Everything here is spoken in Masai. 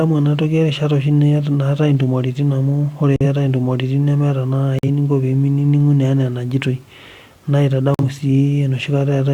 ena toki erishata oshi naatai ntumoritin amu meeta sii eninko pee mininig enaa enajoitoi naitadamu sii enoshi kataa etae